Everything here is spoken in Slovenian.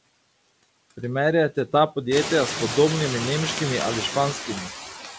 Primerjajte ta podjetja s podobnimi nemškimi ali španskimi!